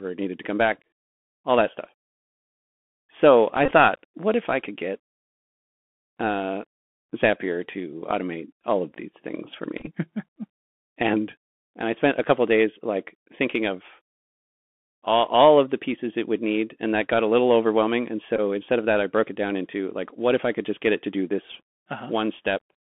ever needed to come back, all that stuff. So I thought, what if I could get uh, Zapier to automate all of these things for me? and and I spent a couple days like thinking of all, all of the pieces it would need, and that got a little overwhelming. And so instead of that, I broke it down into like, what if I could just get it to do this uh-huh. one step